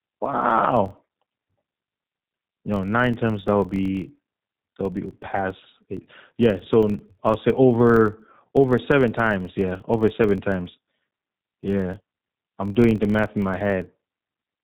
Wow. No, nine times that would be they'll be past eight. Yeah, so I'll say over over seven times. Yeah, over seven times. Yeah, I'm doing the math in my head.